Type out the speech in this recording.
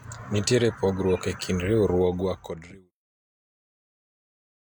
nitiere pogruok e kind riwruogwa kod riwruogu mar kungo kod hola